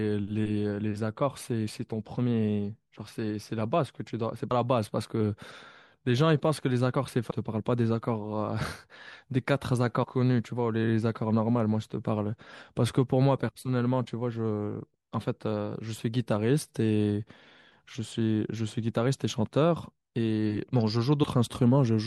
les, les accords, c'est, c'est ton premier. Genre, c'est, c'est la base que tu dois. C'est pas la base, parce que les gens, ils pensent que les accords, c'est te parle pas des accords, euh, des quatre accords connus, tu vois, ou les, les accords normaux. Moi, je te parle. Parce que pour moi, personnellement, tu vois, je. En fait, euh, je suis guitariste et je suis, je suis guitariste et chanteur. Et bon, je joue d'autres instruments. Je joue